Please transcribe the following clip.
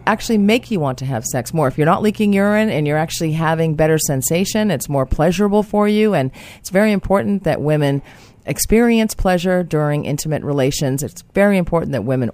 actually make you want to have sex more if you're not leaking urine and you're actually having better sensation. It's more pleasurable for you, and it's very important that women experience pleasure during intimate relations. It's very important that women